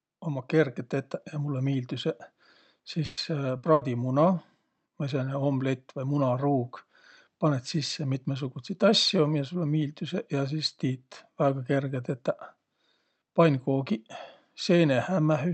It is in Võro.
ommaq kergeq tetäq ja mullõ miildüseq. Sis praadimuna vai sääne omlett vai munaruug. Panõt sisse mitmõsugutsit asjo, miä sullõ miildüseq ja sis tiit. Väega kerge tetäq. Pannkoogiq, seenehämmähüs,